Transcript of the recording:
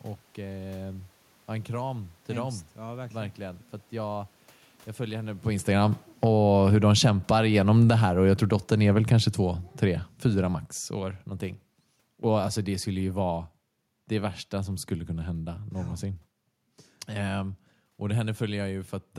Och eh, en kram till Hemskt. dem. Ja, verkligen. verkligen. För att jag... verkligen jag följer henne på Instagram och hur de kämpar igenom det här. Och Jag tror dottern är väl kanske två, tre, fyra max år någonting. Och alltså Det skulle ju vara det värsta som skulle kunna hända någonsin. Ja. Um, ehm, och det henne följer jag ju för att